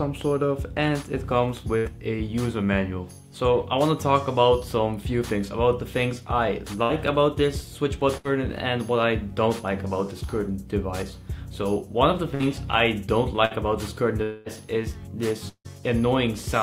some sort of, and it comes with a user manual. So I want to talk about some few things, about the things I like about this SwitchBot curtain and what I don't like about this curtain device. So one of the things I don't like about this curtain is this annoying sound